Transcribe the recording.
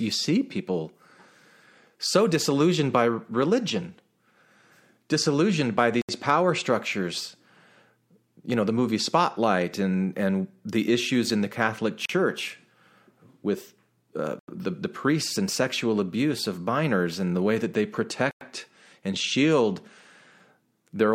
you see people so disillusioned by religion, disillusioned by these power structures. You know, the movie Spotlight and, and the issues in the Catholic Church with uh, the, the priests and sexual abuse of minors and the way that they protect and shield their